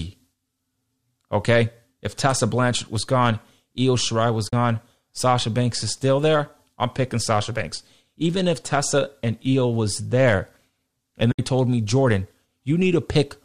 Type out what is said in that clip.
Okay. If Tessa Blanchard was gone, Io Shirai was gone, Sasha Banks is still there, I'm picking Sasha Banks. Even if Tessa and Io was there and told me, Jordan, you need to pick